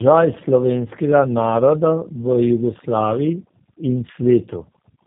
slovenskega naroda v Jugoslaviji in svetu.